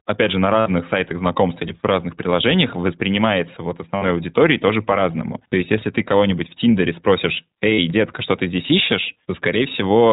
опять же, на разных сайтах знакомств или в разных приложениях воспринимается вот основной аудиторией тоже по-разному. То есть, если ты кого-нибудь в Тиндере спросишь, «Эй, детка, что ты здесь ищешь?», то, скорее всего,